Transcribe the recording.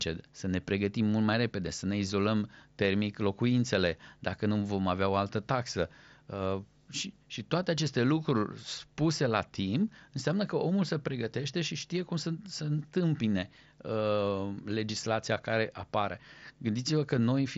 să ne pregătim mult mai repede, să ne izolăm termic locuințele, dacă nu vom avea o altă taxă. Uh, Uh, și, și toate aceste lucruri spuse la timp înseamnă că omul se pregătește și știe cum să, să întâmpine uh, legislația care apare. Gândiți-vă că noi